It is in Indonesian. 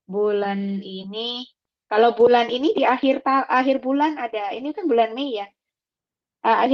bulan ini kalau bulan ini di akhir ta- akhir bulan ada ini kan bulan Mei ya. Eh, akhir